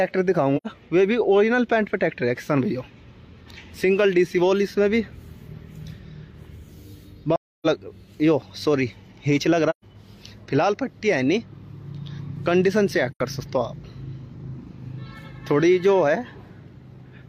tractor दिखाऊंगा वे भी original paint पर ट्रैक्टर है किसान भैया सिंगल डीसी वॉल इसमें भी बम लग यो सॉरी हिच लग फिलहाल पट्टी है नहीं कंडीशन चेक कर सकते हो आप थोड़ी जो है